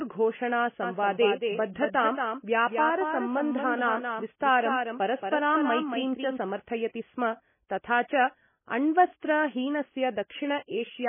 घोषणा, संवादे बद्धतां, व्यापारसम्बन्धानां विस्तारं, परस्परां मैत्रीं च समर्थयति स्म तथा च अण्वस्त्रहीनस्य दक्षिण